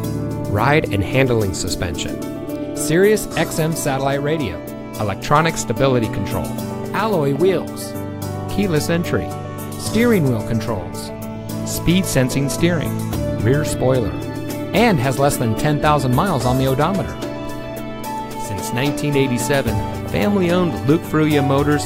ride and handling suspension, Sirius XM satellite radio, electronic stability control, alloy wheels, keyless entry, steering wheel controls, speed sensing steering, rear spoiler, and has less than 10,000 miles on the odometer. Since 1987, family owned Luke Fruia Motors